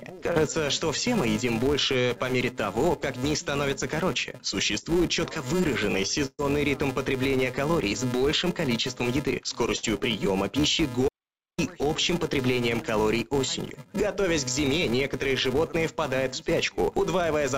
Кажется, что все мы едим больше по мере того, как дни становятся короче. Существует четко выраженный сезонный ритуал ростом потребления калорий, с большим количеством еды, скоростью приема пищи, голодом и общим потреблением калорий осенью. Готовясь к зиме, некоторые животные впадают в спячку, удваивая